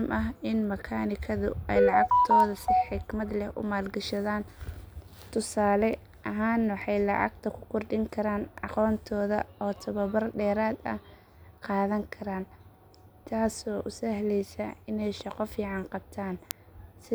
ah in makaanikadu ay lacagtooda si xikmad leh u maalgashadaan. Tusaale ahaan waxay lacag ku kordhin karaan aqoontooda oo tababar dheeraad ah qaadan karaan, taasoo u sahlaysa inay shaqo fiican qabtaan.